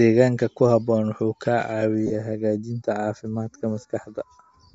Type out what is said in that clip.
Deegaan ku habboon wuxuu ka caawiyaa hagaajinta caafimaadka maskaxda.